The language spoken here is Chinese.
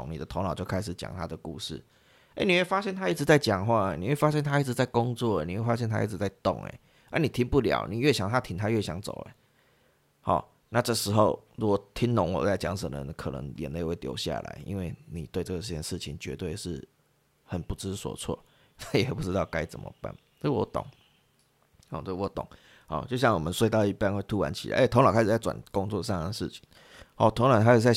你的头脑就开始讲他的故事。哎，你会发现他一直在讲话，你会发现他一直在工作，你会发现他一直在动，哎，哎，你停不了，你越想他停，他越想走，哎，好，那这时候如果听懂我在讲什么，可能眼泪会流下来，因为你对这件事情绝对是很不知所措，他也不知道该怎么办。这我懂，好的，我懂，好，就像我们睡到一半会突然起来，哎，头脑开始在转工作上的事情。哦，头脑他也在